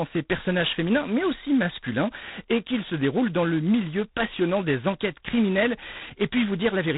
ses personnages féminins mais aussi masculins, et qu'il se déroule dans le milieu passionnant des enquêtes criminelles. Et puis vous dire la